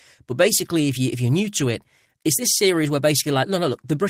But basically, if, you, if you're new to it, it's this series where basically, like, no, no, look, the